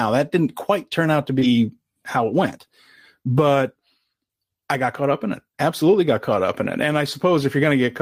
Now, that didn't quite turn out to be how it went, but I got caught up in it. Absolutely got caught up in it. And I suppose if you're going to get